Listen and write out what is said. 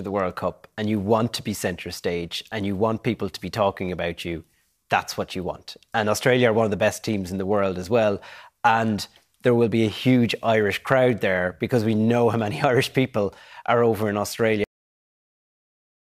the World Cup and you want to be centre stage and you want people to be talking about you, that's what you want. And Australia are one of the best teams in the world as well. And there will be a huge Irish crowd there because we know how many Irish people are over in Australia